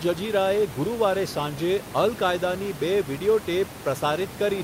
જઝીરાએ ગુરુવારે સાંજે અલ કાયદાની બે વિડિયો ટેપ પ્રસારિત કરી